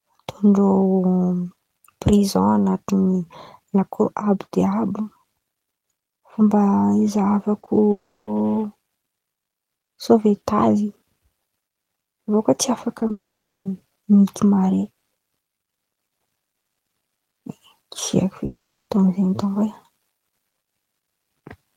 ataondreo prizon an̈atiny lakoro abo dia abo. Mba izahavako sôvetazy irô, koa tsy afaka mihiaka mare; tsy aiko feky atao amiren̈y dônko e.